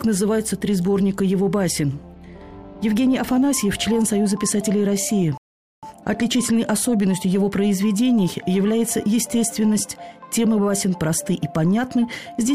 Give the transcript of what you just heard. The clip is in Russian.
называются три сборника его басен – Евгений Афанасьев – член Союза писателей России. Отличительной особенностью его произведений является естественность. Темы басен просты и понятны, здесь